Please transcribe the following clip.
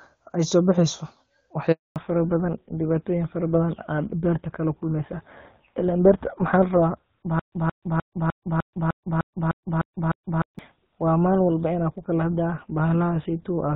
ee so baxeyso wax fara badan diwatoyiin fara badan aad berta ka kulmeysaa, ilen berta maxaa la rawa bahala waa malin walbo in aad ku kalahda bahalaha seytow aad